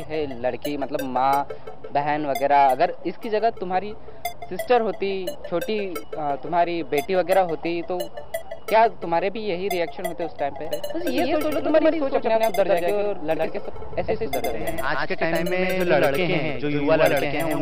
है लड़की मतलब माँ बहन वगैरह अगर इसकी जगह तुम्हारी सिस्टर होती छोटी तुम्हारी बेटी वगैरह होती तो क्या तुम्हारे भी यही रिएक्शन होते उस टाइम पे बस ये सोच लो तुम्हारी सोच अपने आप सुधर जाएगी और लड़के सब ऐसे ही सुधर जाएंगे आज के टाइम में जो लड़के हैं जो युवा लड़के हैं उनको